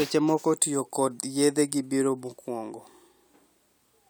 Seche moko tiyo kod yedhe gi biro mokuongo.